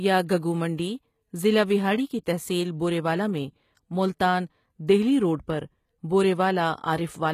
یا گگو منڈی ضلع وہاڑی کی تحصیل بورے والا میں ملتان دہلی روڈ پر بورے والا عارفوالہ